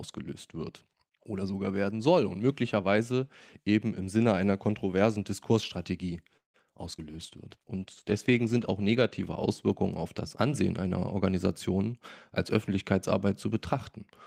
ausgelöst wird oder sogar werden soll und möglicherweise eben im Sinne einer kontroversen Diskursstrategie ausgelöst wird. Und deswegen sind auch negative Auswirkungen auf das Ansehen einer Organisation als Öffentlichkeitsarbeit zu betrachten.